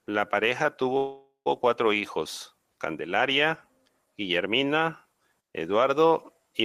La pareja tuvo cuatro hijos: Candelaria, Guillermina, Eduardo y